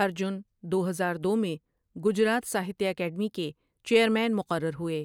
ارجن دو ہزار دو میں گجرات ساہتیہ اکیڈمی کے چیئرمین مقرر ہوئے ۔